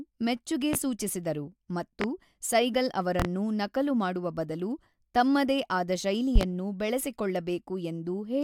ಮೆಚ್ಚುಗೆ ಸೂಚಿಸಿದರು ಮತ್ತು ಸೈಗಲ್ ಅವರನ್ನು ನಕಲು ಮಾಡುವ ಬದಲು ತಮ್ಮದೇ ಆದ ಶೈಲಿಯನ್ನು ಬೆಳೆಸಿಕೊಳ್ಳಬೇಕು ಎಂದು